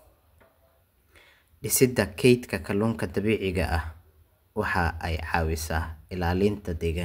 Dhisidda kaydka kalluunka dabiiciga ahi waxa ay caawisaa ilaalinta